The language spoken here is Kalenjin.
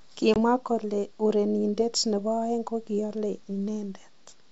Kimwaa kole urenindet nebo aeng kokialei inendet.